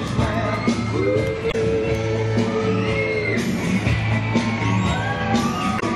man.